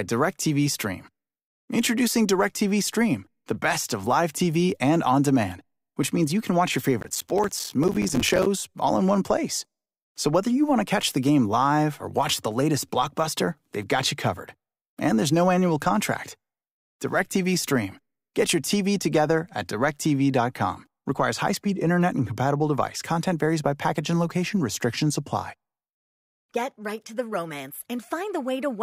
DirecTV Stream. Introducing DirecTV Stream, the best of live TV and on demand, which means you can watch your favorite sports, movies, and shows all in one place. So whether you want to catch the game live or watch the latest blockbuster, they've got you covered. And there's no annual contract. DirecTV Stream. Get your TV together at directv.com. Requires high speed internet and compatible device. Content varies by package and location. Restrictions apply. Get right to the romance and find the way to